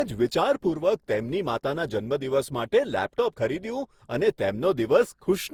જ વિચારપૂર્વક તેમની માતાના જન્મદિવસ માટે લેપટોપ ખરીદ્યું અને તેમનો દિવસ ખૂશનુમા